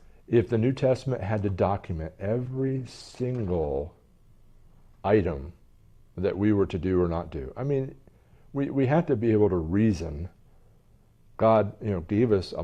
if the New Testament had to document every single item that we were to do or not do? I mean, we, we have to be able to reason. God, you know, gave us a